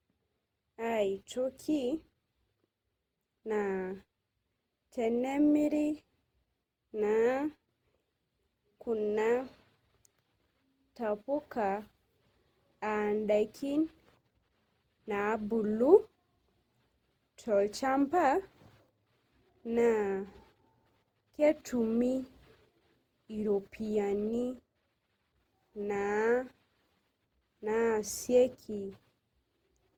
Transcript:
baye egira aitodol ashu..